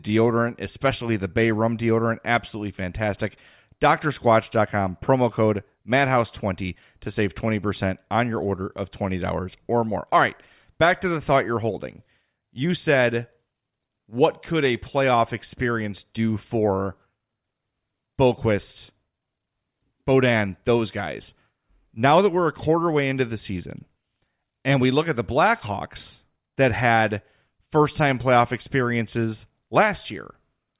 deodorant, especially the Bay Rum deodorant. Absolutely fantastic drsquatch.com, promo code madhouse20 to save 20% on your order of $20 or more. All right, back to the thought you're holding. You said, what could a playoff experience do for Boqvist, Beaudin, those guys? Now that we're a quarter way into the season and we look at the Blackhawks that had first time playoff experiences last year,